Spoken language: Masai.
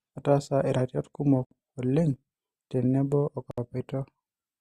Ataasa iratiot kumok oleng' tenebo o kapaito.